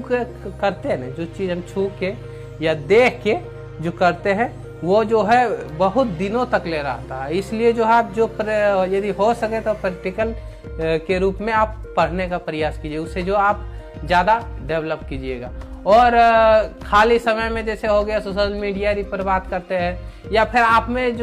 के करते हैं ना जो चीज़ हम छू के या देख के जो करते हैं वो जो है बहुत दिनों तक ले रहा है इसलिए जो आप जो यदि हो सके तो प्रैक्टिकल के रूप में आप पढ़ने का प्रयास कीजिए उससे जो आप ज़्यादा डेवलप कीजिएगा और खाली समय में जैसे हो गया सोशल मीडिया पर बात करते हैं या फिर आप में जो